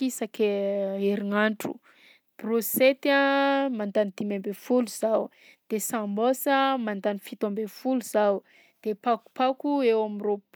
isaka herignandro: brôsety a mandany dimy amby folo zaho, de sambôsa mandany fito amby folo zaho, de pakopako eo am'roapolo